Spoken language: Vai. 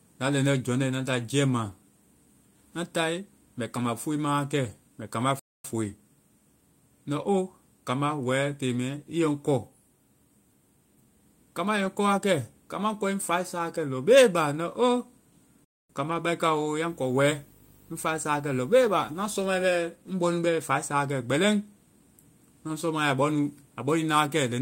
na lɛŋdɛ jɔŋdɔe, na táae jiiɛma, na táae mɛ kambá fuee ma wa kɛ. Mbɛ kambá fúue, ndɔ oo kambá, wɛɛ tée mɛɛ, i yɛ ŋ kɔ. Kambá yɛ ŋ kɔ wa kɛ. Kambá a ŋ kɔe, ŋ faai sa wa kɛ lɔbele bá. Ndɔ oo, kambá baika. Ya ŋ kɔ wɛɛ. Ŋ faai sa wa kɛ lɔbele ba. Ŋna sɔmae bɛɛ, ŋ bɔɛnu bɛɛ faai sa wa kɛ gbɛlɛŋ. Ŋna sɔmai, a bɔ nu-a bɔ nui na wa kɛ lɛŋdɛ